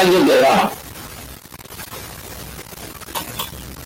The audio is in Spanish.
años de edad.